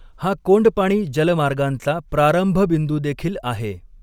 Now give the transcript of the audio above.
हा कोंडपाणी जलमार्गांचा प्रारंभ बिंदू देखील आहे.